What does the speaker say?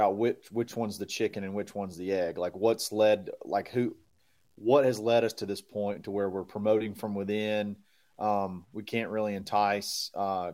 out which which one's the chicken and which one's the egg. Like what's led, like who, what has led us to this point to where we're promoting from within. Um, we can't really entice uh,